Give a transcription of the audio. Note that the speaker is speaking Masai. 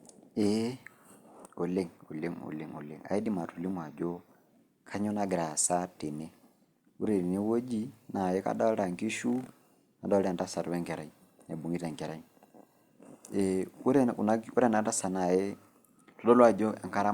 Eeh oleng' oleng' oleng' oleng' aidim atolimu ajo kanyoo nagiraasa tene. Ore tenewueji naake adolita nkishu, nadolita entasat oenkerai, naibung'ita enkerai. Ee ore ena tasat nai idol duo ajo